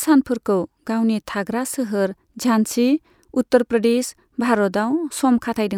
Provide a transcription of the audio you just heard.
सानफोरखौ गावनि थाग्रा सोहोर झान्सी, उत्तर प्रदेश, भारतआव सम खाथायदोंमोन।